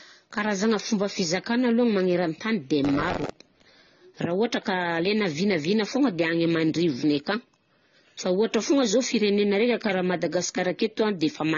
Karazagna fomba fizakana aloha magnerantany de maro, raha ôhatra ka alaina vinavina foagna de agny aman-drivony akagny, fa ôhatra foana zao firenegna raika karaha Madagasikara aketo an defa